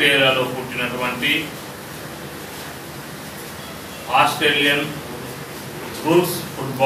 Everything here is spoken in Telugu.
ఆస్ట్రేలియాలో పుట్టినటువంటి ఆస్ట్రేలియన్ రూల్స్ ఫుట్బాల్